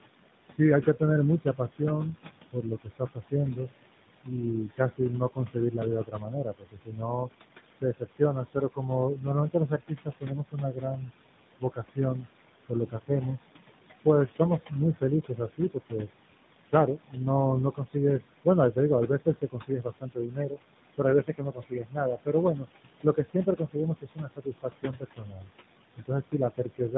Sí, hay que tener mucha pasión por lo que estás haciendo y casi no concebir la vida de otra manera, porque si no te decepcionas. Pero como normalmente los artistas tenemos una gran vocación por lo que hacemos, pues somos muy felices así, porque Claro, no, no consigues, bueno, te digo, hay veces que consigues bastante dinero, pero hay veces que no consigues nada. Pero bueno, lo que siempre conseguimos es una satisfacción personal. Entonces, sí, la terquedad